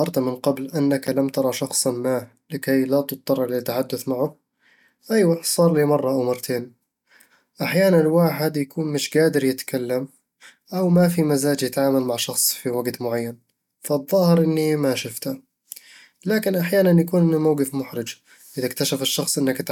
من قبل أنك لم ترَ شخصًا ما لكي لا تضطر للتحدث معه؟ ايوه، صار لي مرة أو مرتين أحيانًا يكون الواحد مش قادر يتكلم أو ما في مزاج يتعامل مع شخص في وقت معين، فأتظاهر إني ما شفته لكن أحيانًا يكون الموقف محرج إذا اكتشف الشخص أنك